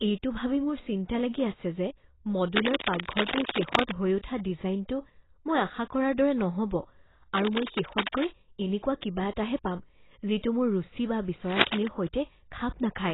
এইটো ভাবি মোৰ চিন্তা লাগি আছে যে মডুলাৰ পাকঘৰটোৰ শেষত হৈ উঠা ডিজাইনটো মই আশা কৰাৰ দৰে নহ'ব আৰু মই শেষত গৈ এনেকুৱা কিবা এটাহে পাম যিটো মোৰ ৰুচি বা বিচৰাখিনিৰ সৈতে খাপ নাখায়।